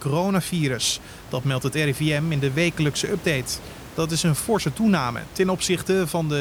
coronavirus. Dat meldt het RIVM in de wekelijkse update. Dat is een forse toename ten opzichte van de